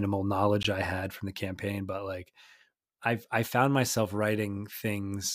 minimal knowledge I had from the campaign, but like I've I found myself writing things